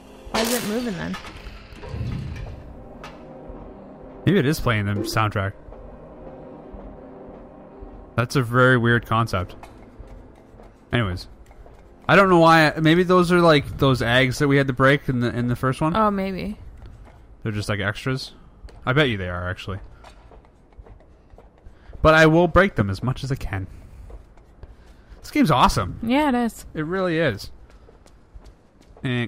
Why is it moving then? Maybe it is playing the soundtrack. That's a very weird concept. Anyways, I don't know why. maybe those are like those eggs that we had to break in the in the first one. Oh, maybe. They're just like extras. I bet you they are actually. But I will break them as much as I can. This game's awesome. Yeah, it is. It really is. And